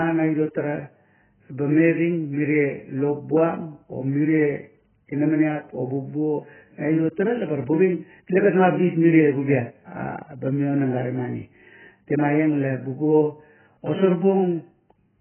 nairio tara ba meaving merea lop buam omeria inamaniap o bubuo, nairo tara labar buving telegat mabit mirie tubiat, eba maionang gare mani. Temaieng le bubuo ogosar